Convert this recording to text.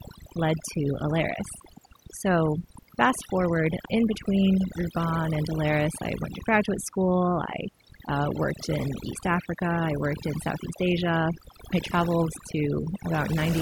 led to Alariss. So, fast forward in between Groupon and Alariss, I went to graduate school. I uh, worked in East Africa. I worked in Southeast Asia. I traveled to about 90